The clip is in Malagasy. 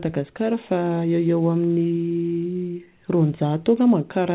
Madagasikara efa eo ho eo amin'ny roanjato eo anagamba ny